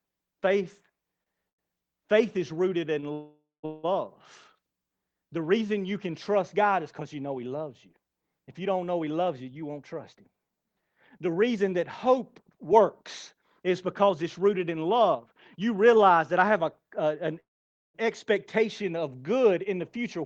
faith, faith is rooted in love. The reason you can trust God is because you know He loves you. If you don't know He loves you, you won't trust Him. The reason that hope works is because it's rooted in love you realize that I have a, a an expectation of good in the future.